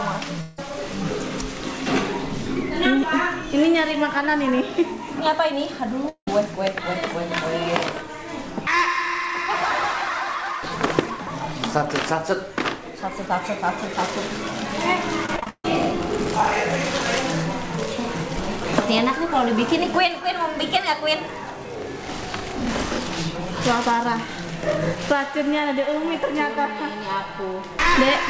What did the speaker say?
Mak. Ini, ini nyari makanan ini. Ini apa ini? Aduh, kue, kue, kue, kue, kue. Ah! Satu satu. Satu satu satu satu. Ini enak nih kalau dibikin nih, Queen. Queen mau bikin nggak, Queen? Jawa Barat. Racunnya ada Umi ternyata. Ini aku. Dek.